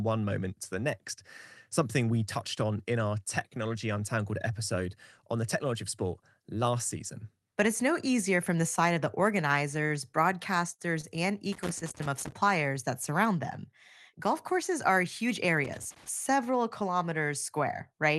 one moment to the next. Something we touched on in our Technology Untangled episode on the technology of sport last season. But it's no easier from the side of the organizers, broadcasters, and ecosystem of suppliers that surround them. Golf courses are huge areas, several kilometers square, right?